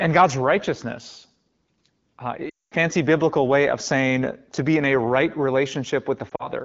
And God's righteousness uh, is fancy biblical way of saying to be in a right relationship with the Father.